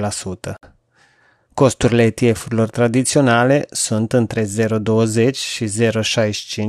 3%, Costurile ETF-urilor tradiționale sunt între 0,20 și 0,65%,